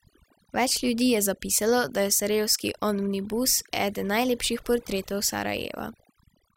Več ljudi je zapisalo, da je Sarajevski omnibus eden najlepših portretov Sarajeva.